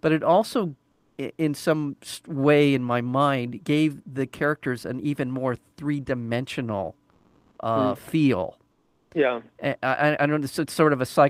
but it also in some way in my mind gave the characters an even more three-dimensional uh, mm. feel yeah I, I, don't know it's sort of a